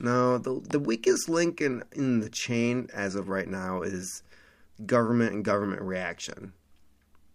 no. The, the weakest link in, in the chain as of right now is government and government reaction.